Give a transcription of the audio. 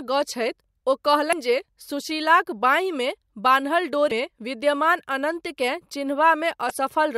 गछैत ओ कहलनि जे सुशीलाक बाँहिमे बान्हल डोरीमे विद्यमान अनन्तकेँ चिन्हबामे असफल